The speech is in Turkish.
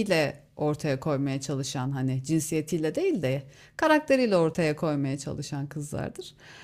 ortaya koymaya çalışan hani cinsiyetiyle değil de karakteriyle ortaya koymaya çalışan kızlardır.